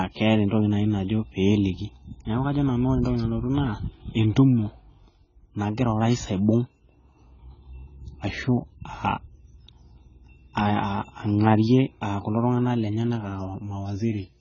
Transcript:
keeta entoki naaji najo peeliki neeku kajo nanu naa entumo nagira orais aibung ashu uh ang'arie kulo tung'anak lenyenak uh mawaziri.